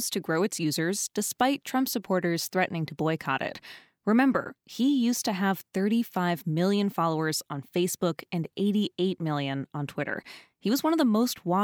to grow its users despite Trump supporters threatening to boycott it. Remember, he used to have 35 million followers on Facebook and 88 million on Twitter. He was one of the most